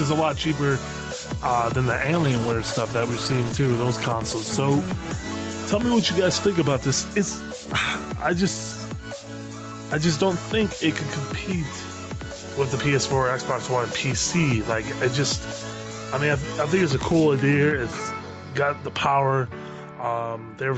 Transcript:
is a lot cheaper uh, than the Alienware stuff that we've seen too, those consoles. So tell me what you guys think about this. It's I just I just don't think it can compete with the PS4, Xbox One, PC. Like I just I mean I, I think it's a cool idea. It's got the power um, they were